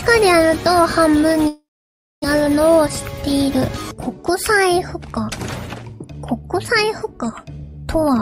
下でやると半分なるのを知っている。国際負荷。国際負荷とは、